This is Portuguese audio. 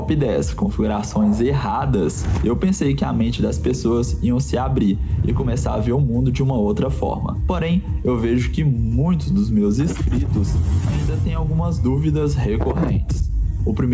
top 10 configurações erradas, eu pensei que a mente das pessoas iam se abrir e começar a ver o mundo de uma outra forma. Porém, eu vejo que muitos dos meus inscritos ainda têm algumas dúvidas recorrentes recorrentes. O